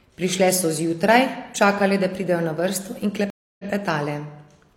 Prišle so zjutraj, čakale, da pridejo na vrsto, in klepetale.